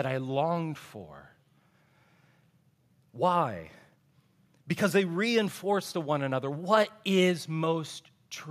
I longed for. Why? Because they reinforced to one another what is most